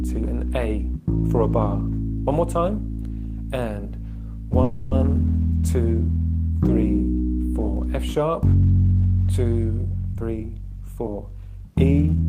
Two and A for a bar. One more time. And one, two, three, four. F sharp. Two, three, four. E